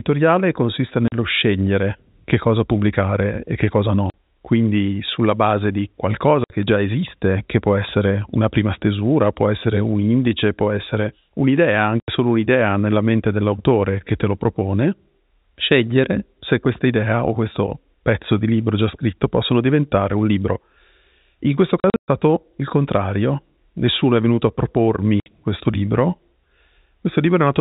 editoriale consiste nello scegliere che cosa pubblicare e che cosa no. Quindi sulla base di qualcosa che già esiste, che può essere una prima stesura, può essere un indice, può essere un'idea, anche solo un'idea nella mente dell'autore che te lo propone, scegliere se questa idea o questo pezzo di libro già scritto possono diventare un libro. In questo caso è stato il contrario, nessuno è venuto a propormi questo libro, questo libro è nato